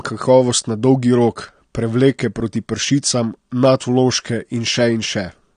kakovost na dolgi rok, prevleke proti pršicam, nadvložke in še in še.